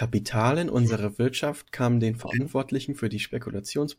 Kapital in unserer Wirtschaft kam den Verantwortlichen für die Spekulationsblase